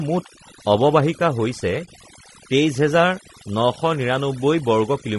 মুঠ অৱবাহিকা হৈছে ২৩,৯৯৯ বৰ্গ